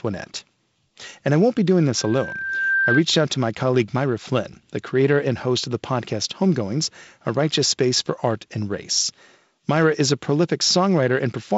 Antoinette. And I won't be doing this alone. I reached out to my colleague Myra Flynn, the creator and host of the podcast Homegoings, a righteous space for art and race. Myra is a prolific songwriter and performer